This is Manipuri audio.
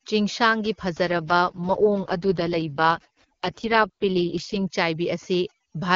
ꯆꯤꯡꯁꯥꯡꯒꯤ ꯐꯖꯔꯕ ꯃꯋꯣꯡ ꯑꯗꯨꯗ ꯂꯩꯕ ꯑꯊꯤꯔꯥꯞꯄꯤꯂꯤ ꯏꯁꯤꯡꯆꯥꯏꯕꯤ ꯑꯁꯤ